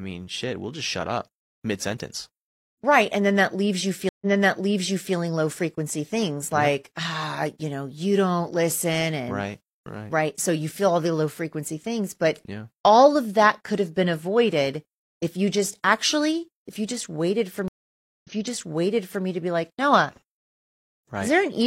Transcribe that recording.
mean, shit, we'll just shut up mid sentence. Right. And then that leaves you feeling low frequency things like, ah, you know, you don't listen. And right. Right. Right. So you feel all the low frequency things, but yeah. all of that could have been avoided if you just actually if you just waited for me to be like, Noah, right. is there an